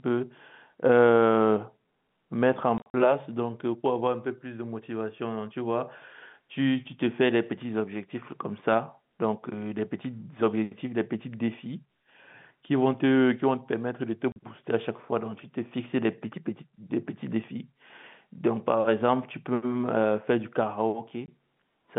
peux euh, mettre en place donc euh, pour avoir un peu plus de motivation. Donc, tu vois, tu, tu te fais des petits objectifs comme ça. Donc, euh, des petits objectifs, des petits défis qui vont te, qui vont te permettre de te booster à chaque fois. Donc, tu te fixes des petits, petits, des petits défis. Donc, par exemple, tu peux euh, faire du karaoké. Ça